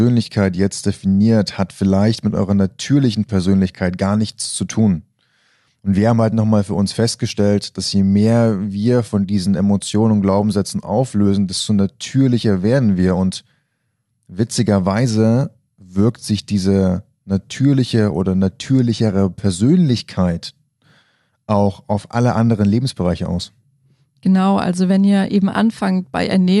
Persönlichkeit jetzt definiert, hat vielleicht mit eurer natürlichen Persönlichkeit gar nichts zu tun. Und wir haben halt nochmal für uns festgestellt, dass je mehr wir von diesen Emotionen und Glaubenssätzen auflösen, desto natürlicher werden wir. Und witzigerweise wirkt sich diese natürliche oder natürlichere Persönlichkeit auch auf alle anderen Lebensbereiche aus. Genau, also wenn ihr eben anfangt bei